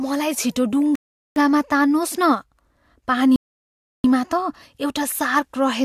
मलाई छिटो डुङ्गामा तान्नुहोस् न, पानीमा त एउटा सार्क रहेछ।